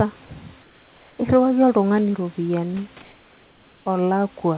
naa irriwaki oltung'ani iropiyiani olakua